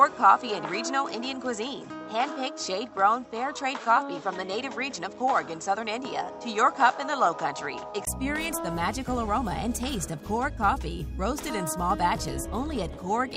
Coorg coffee and regional Indian cuisine. Handpicked, shade-grown, fair-trade coffee from the native region of Coorg in southern India to your cup in the Low Country. Experience the magical aroma and taste of Coorg coffee, roasted in small batches, only at Coorg